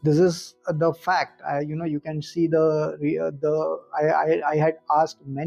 this is the fact you know you can see see the asked